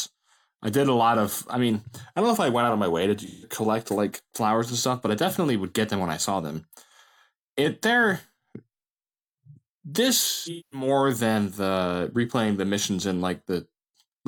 I did a lot of. I mean, I don't know if I went out of my way to do, collect like flowers and stuff, but I definitely would get them when I saw them. It they're this even more than the replaying the missions in like the